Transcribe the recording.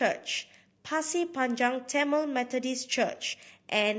Church Pasir Panjang Tamil Methodist Church and